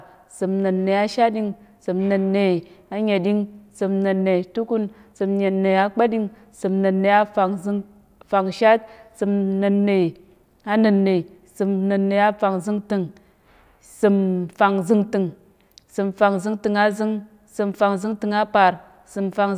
səm nənne ashaɗing, səm nənne a nyeɗing, səm nənne túkun, səm nənne a kpaɗing, səm nənne afangzing fangshát, səm nənne a nənne, səm nənne a afangzəngtəng, səm fangzinting, səm fangzinting azing, səm fangzəngtəng apa̱r, səm